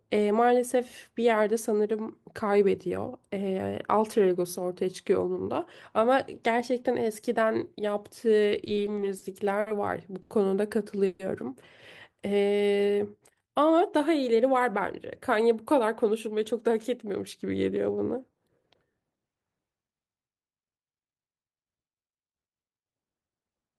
Ee, maalesef bir yerde sanırım kaybediyor. Ee, alter egosu ortaya çıkıyor onun da. Ama gerçekten eskiden yaptığı iyi müzikler var. Bu konuda katılıyorum. Ee, ama daha iyileri var bence. Kanye bu kadar konuşulmayı çok da hak etmiyormuş gibi geliyor bana.